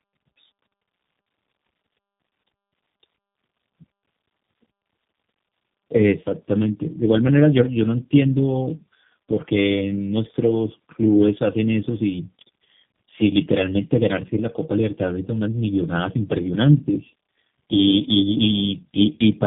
Exactamente. De igual manera, yo, yo no entiendo por qué nuestros clubes hacen eso si, si literalmente ganarse la Copa Libertadores da unas millonadas impresionantes y, y, y, y, y